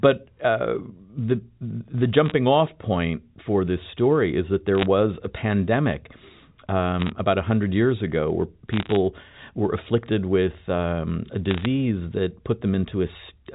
but uh, the the jumping off point for this story is that there was a pandemic um, about 100 years ago where people were afflicted with um, a disease that put them into a,